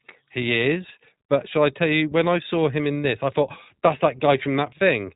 He is. But shall I tell you, when I saw him in this, I thought that's that guy from that thing.